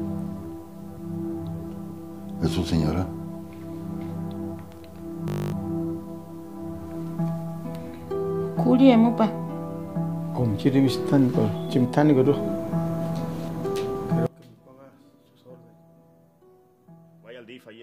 ¿Es su señora? Creo que me ponga 걸, 찜타는 Vaya al DIF allí